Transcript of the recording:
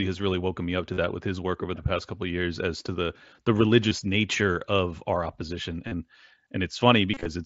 has really woken me up to that with his work over the past couple of years as to the the religious nature of our opposition. And and it's funny because